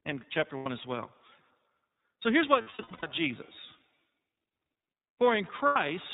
and chapter 1 as well. So here's what it says about Jesus For in Christ,